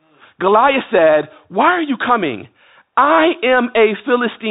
Goliath said, Why are you coming? I am a Philistine